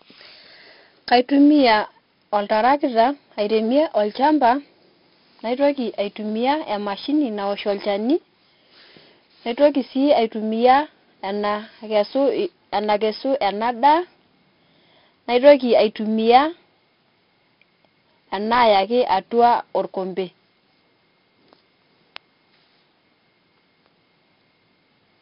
Kaitumia olatarikita airemia olchamba, naitoki aitumia emashini naosh olchani naitokii sii aitumia ena kesu ena daa, naitoki iatumia enayaki atua orkombe.